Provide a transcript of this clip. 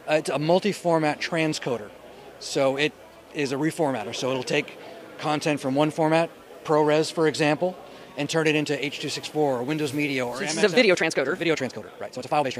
uh, it's a multi-format transcoder. So it is a reformatter. So it'll take content from one format, ProRes, for example, and turn it into H.264 or Windows Media or so this is a video transcoder. A video transcoder, right. So it's a file-based